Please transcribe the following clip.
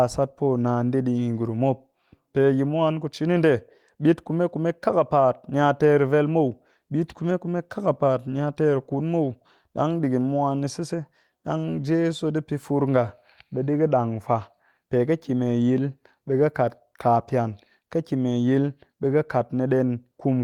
a sat poo naan ndee ɗii yi ngurum mop, pe yi mwan ku cini ndee ɓit kume kume kakapaat ni a ter vel muw, ɓit kume kume kakapaat ni a ter kun muw, ɗang ɗigin mwan ni sise ɗang jeso ɗi pɨ fur nga, ɓe ɗika ɗang fwa pe ƙɨ ki mee yil ɓe ƙɨ kat kaa piyan, ƙɨki mee yil ɓe ƙɨ kat ɗen kum